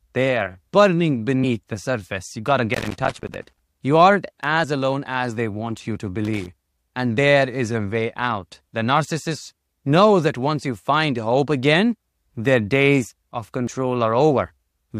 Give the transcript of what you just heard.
there, burning beneath the surface. You got to get in touch with it. You aren't as alone as they want you to believe. And there is a way out. The narcissist knows that once you find hope again, their days of control are over.